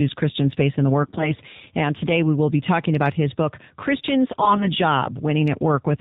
Christians face in the workplace. And today we will be talking about his book, Christians on the Job Winning at Work